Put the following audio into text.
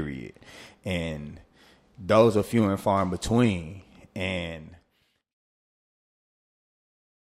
And those are few and far in between. And trying to find a balance